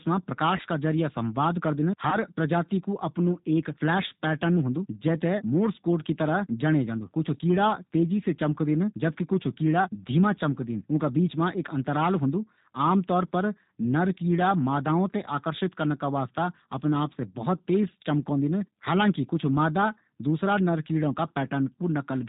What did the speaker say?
मा प्रकाश का जरिया संवाद करदिन। हर प्रजाति कू अफणु एक फ़्लैश पैटर्न होंदु। जै थें मूड्स कोड की तरह जाणे जांदू। कीड़ा तेजी से चमकदीन जबकि कुछ कीड़ा धीमा चमकदीन। ऊंका बीच मा एक अंतराल होंदू। आम तौर पर नर कीड़ा मादाओं थें आकर्षित करना का वास्ता अपणा आप थें बहुत तेज चमकोंदिन। हालांकि कुछ मादा कीड़ा दूसरा नर कीड़ों की नकल